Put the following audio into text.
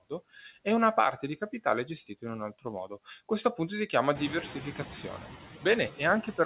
modo e una parte di capitale gestita in un altro modo. Questo appunto si chiama diversificazione. Bene, e anche per